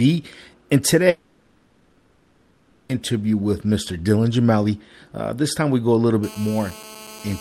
V, and today interview with Mr. Dylan Gemelli. Uh, this time we go a little bit more into